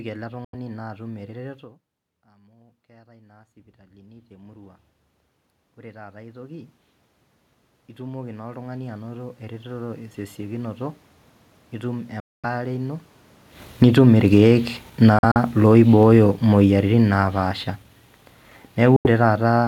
ele tungani atum eretoto amu keetae naa isipitalini temurua. Wore taata aitoki, itumoki naa oltungani ainoto eretoto tesiokunoto, nitum embaare ino, nitum irkiek naa loibooyo imoyiaritin naapaasha. Neeku wore taata